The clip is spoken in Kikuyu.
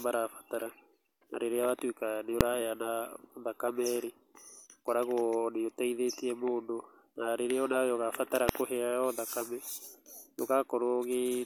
marabatara na rĩrĩa watũĩka nĩ ũraheana thakame rĩ, ũkoragwo nĩ ũteithĩtie mũndũ na rĩrĩa we ũgabatara kũheyo thakame, ndũgakorwo